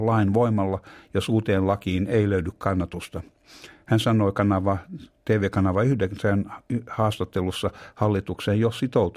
lain voimalla, jos uuteen lakiin ei löydy kannatusta. Hän sanoi kanava, TV-kanava 9 haastattelussa hallituksen jo sitoutuneen